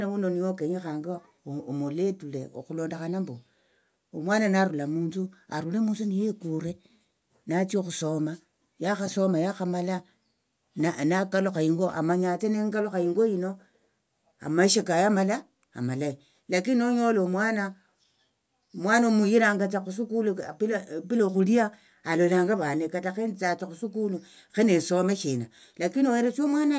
hino niyo okhonyekhanga omuletule okhulondokhana mbu omwana narula munthu arule munthu neyekure natsia okhusoma yakhasoma yakhamala nakalukha ingo amanyatsa nengalukha ingo yino amaisha kayo amala amalayi lakini nonyola omwana omwana omuyirangatsa khusukulu bila okhulia alolanga vane kata khetsitsanga khusukulu khenesome shina lakini oheresie omwana